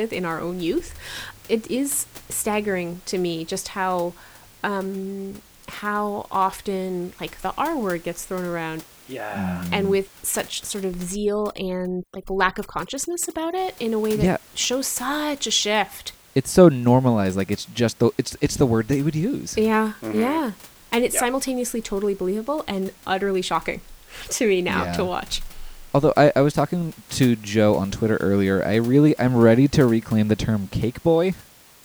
with in our own youth. It is staggering to me just how um how often like the R word gets thrown around. Yeah. And with such sort of zeal and like lack of consciousness about it in a way that yeah. shows such a shift. It's so normalized like it's just the it's it's the word they would use. Yeah. Mm-hmm. Yeah and it's yeah. simultaneously totally believable and utterly shocking to me now yeah. to watch although I, I was talking to joe on twitter earlier i really i'm ready to reclaim the term cake boy